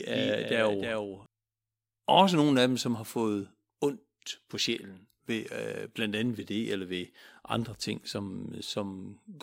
De er, der er jo også nogle af dem, som har fået ondt på sjælen ved, øh, blandt andet ved det, eller ved andre ting, som, som